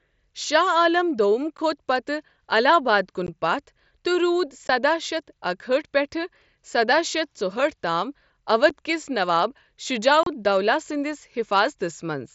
شاہ عالم دوم كھوٚت پتہٕ الہ آباد کُن پتھ تہٕ روُد سداہ شیتھ اکہأٹھ پیٹھہٕ ساداہ شیتھ ژُہأٹھ تام اودھ کِس نواب شجاع الدولہ سندِس حفاظتس منز۔